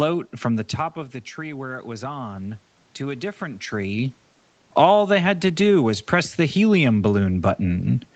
float from the top of the tree where it was on to a different tree, all they had to do was press the helium balloon button,